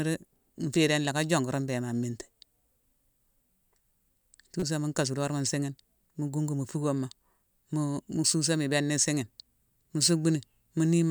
di ifédé nlocka jonguri mbéma an mintima. Mu susé mu nkasulorma nsighine, gungu mu fuckoma mu susé mi ibéna isighine, mu suckbuni, mu ni